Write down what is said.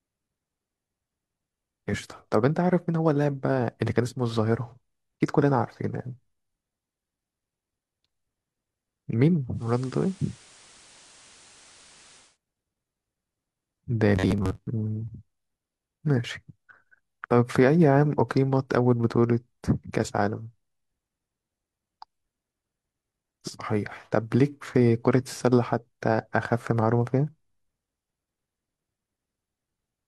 قشطة طب انت عارف مين هو اللاعب بقى اللي كان اسمه الظاهرة اكيد كلنا عارفين يعني مين رونالدو ايه ده ريما مم. ماشي طب في أي عام أقيمت أول بطولة كأس عالم صحيح طب ليك في كرة السلة حتى أخف معلومة فيها